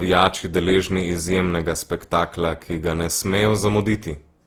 navijači deležni izjemnega spektakla, ki ga ne smejo zamuditi.